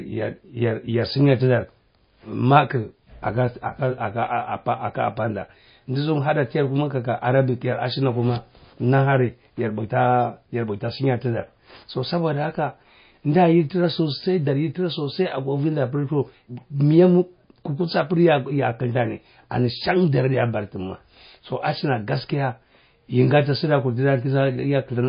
snya tdar makr aka apanda ndsunwa hada tiyar kuma kaka arabic yar ashna kuma nahari yar bea snyatdar so saboda haka nda yiditra sosai dar yiditra sosai akwa vinda apr tou miya ma kakutsi apr ya klntani ani shan daradiya bara tn ma so ashna gaskiya yingali sda hur tnam ti eya kthrna